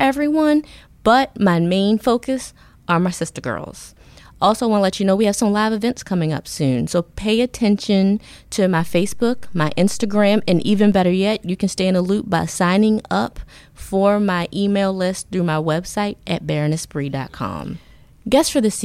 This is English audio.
everyone. But my main focus are my sister girls. Also, want to let you know we have some live events coming up soon. So pay attention to my Facebook, my Instagram, and even better yet, you can stay in the loop by signing up for my email list through my website at baronessbree.com. Guests for the